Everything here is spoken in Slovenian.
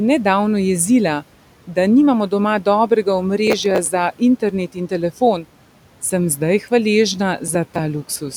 nedavno jezila, da nimamo doma dobrega omrežja za internet in telefon, sem zdaj hvaležna za ta luksuz.